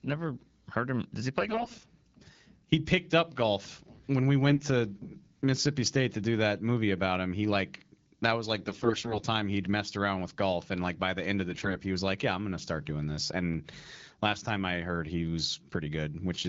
never heard him, does he play golf? He picked up golf when we went to Mississippi State to do that movie about him. He like that was like the first real time he'd messed around with golf and like by the end of the trip he was like yeah i'm gonna start doing this and last time i heard he was pretty good which